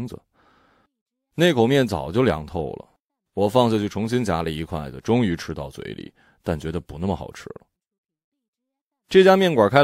字。那口面早就凉透了，我放下去重新夹了一筷子，终于吃到嘴里，但觉得不那么好吃了。这家面馆开